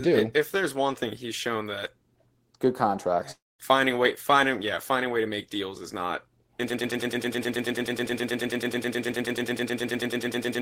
do. If there's one thing he's shown that good contracts, finding a way, finding yeah, finding a way to make deals is not in all